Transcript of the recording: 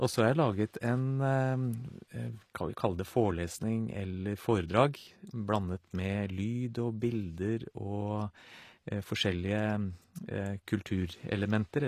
Og så har jeg laget en v kan vi kalle det forelesning eller foredrag, blandet med lyd og bilder og forskjellige kulturelementer